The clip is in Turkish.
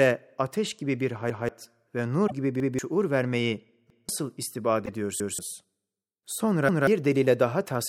ateş gibi bir hayat ve nur gibi bir şuur vermeyi nasıl istibad ediyorsunuz? Sonra bir delile daha tasrih